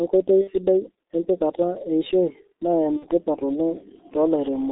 enkoitoi sidai empikata eishoi na enetipat oleng tolairemok